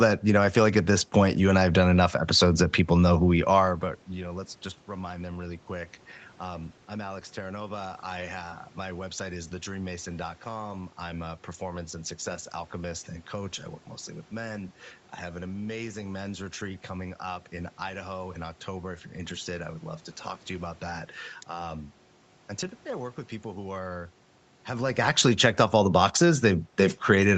that you know, I feel like at this point, you and I have done enough episodes that people know who we are. But you know, let's just remind them really quick. Um, I'm Alex Terranova. I have, my website is thedreammason.com. I'm a performance and success alchemist and coach. I work mostly with men. I have an amazing men's retreat coming up in Idaho in October. If you're interested, I would love to talk to you about that. Um, and typically, I work with people who are have like actually checked off all the boxes. They've they've created